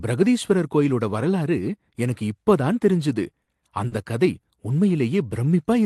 பிரகதீஸ்வரர் கோயிலோட வரலாறு எனக்கு இப்ப தான் தெரிஞ்சது, அந்தக் கதை உண்மையிலேயே பிரமிப்பா